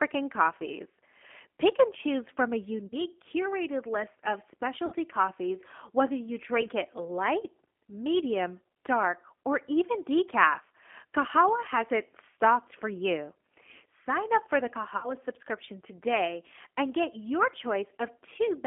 African coffees. Pick and choose from a unique curated list of specialty coffees, whether you drink it light, medium, dark, or even decaf. Kahawa has it stocked for you. Sign up for the Kahawa subscription today and get your choice of two